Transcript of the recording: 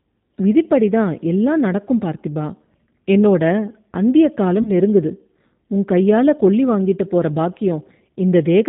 விதிப்படி தான் எல்லாம் நடக்கும் பார்த்திபா என்னோட அந்திய காலம் நெருங்குது உன் கையால் கொல்லி வாங்கிட்டு போகிற பாக்கியம் இந்த